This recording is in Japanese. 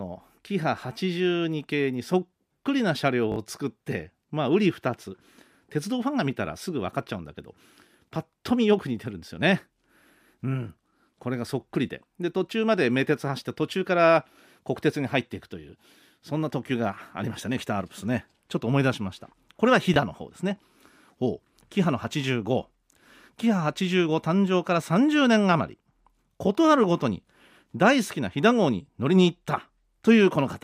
のキハ82系にそっくりな車両を作ってまあうり二つ鉄道ファンが見たらすぐ分かっちゃうんだけどパッと見よく似てるんですよね。うん、これがそっくりでで途中まで名鉄走って途中から国鉄に入っていくというそんな特急がありましたね北アルプスね。ちょっと思い出しましたこれは飛騨の方ですねおキハの85キハ85誕生から30年余り事あるごとに大好きな飛騨号に乗りに行ったというこの方